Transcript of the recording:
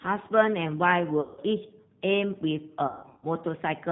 husband and wife were each armed with a motorcycle